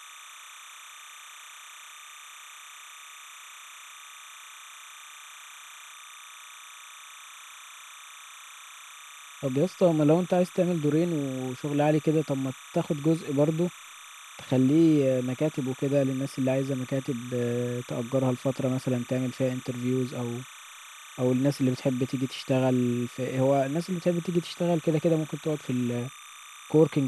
طب يا اسطى ما لو أنت عايز تعمل دورين وشغل عالي كده طب ما تاخد جزء برضه تخليه آه، مكاتب وكده للناس اللي عايزة مكاتب آه، تأجرها لفترة مثلا تعمل فيها انترفيوز أو أو الناس اللي بتحب تيجي تشتغل في هو الناس اللي بتحب تيجي تشتغل كده كده ممكن تقعد في الكوركينج